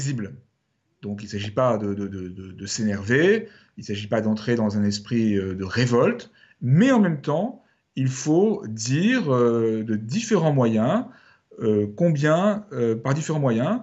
paisibles. Donc il ne s'agit pas de, de s'énerver, il ne s'agit pas d'entrer dans un esprit euh, de révolte, mais en même temps, il faut dire euh, de différents moyens euh, combien, euh, par différents moyens,